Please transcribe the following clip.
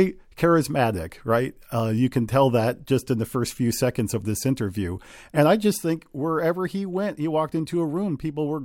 charismatic, right? Uh, you can tell that just in the first few seconds of this interview. And I just think wherever he went, he walked into a room, people were